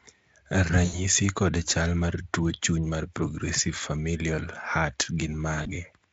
ranyisi kod chal mar tuo chuny mar progressive familial heart gin mage?